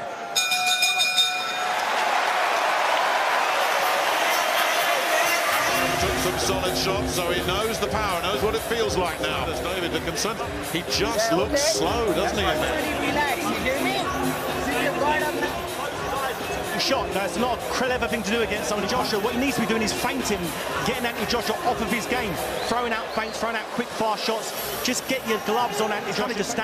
Took some solid shots, so he knows the power, knows what it feels like now. As David Dickinson, he just looks slow, doesn't he? Relax, you hear me? This is the part of shot. Now, it's not a clever thing to do against Anthony Joshua. What he needs to be doing is feinting, getting Anthony Joshua off of his game, throwing out feints, throwing out quick, fast shots. Just get your gloves on Anthony Joshua, just